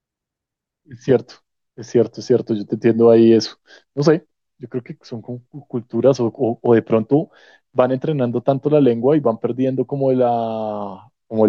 Es cierto, es cierto, es cierto, yo te entiendo ahí eso. No sé, yo creo que son como cu- culturas o, o- o de pronto van entrenando tanto la lengua y van perdiendo como la, como